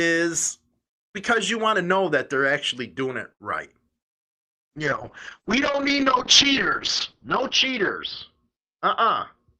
is because you want to know that they're actually doing it right. You know, we don't need no cheaters. No cheaters. Uh-uh.